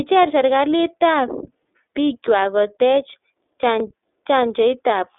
kicher serikalit biikwach kotach chanjoitab